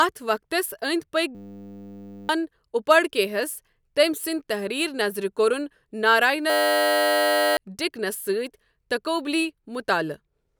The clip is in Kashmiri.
اتھ وقتس ٲندۍ پٔکۍ جان اُپڈکے ہس تمہِ سٕندِ تحریر نظرِ کورُن ناراینس ڈِکنس سٕتۍ تقوبلی مُطالعہٕ۔